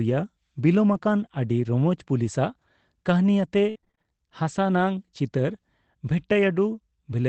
ᱫᱷᱩᱨᱤᱭᱟᱹ ᱵᱤᱞᱚᱢ ᱟᱠᱟᱱ ᱟᱹᱰᱤ ᱨᱚᱢᱚᱡᱽ ᱯᱩᱞᱤᱥ ᱟᱜ ᱠᱟᱦᱱᱤ ᱟᱛᱮ ᱦᱟᱥᱟᱱᱟᱜ ᱪᱤᱛᱟᱹᱨ ᱵᱷᱮᱴᱴᱟᱭᱟᱰᱩ